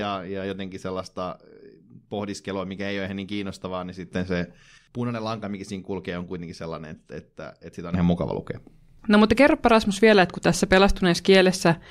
ja, ja jotenkin sellaista äh, pohdiskelua, mikä ei ole ihan niin kiinnostavaa, niin sitten se punainen lanka, mikä siinä kulkee, on kuitenkin sellainen, että, että, että sitä on ihan mukava lukea. No mutta kerro Rasmus vielä, että kun tässä pelastuneessa kielessä